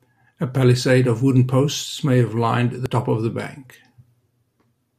A palisade of wooden posts may have lined the top of the bank.